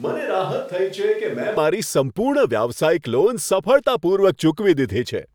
મને રાહત થઈ છે કે મેં મારી સંપૂર્ણ વ્યવસાયિક લોન સફળતાપૂર્વક ચૂકવી દીધી છે.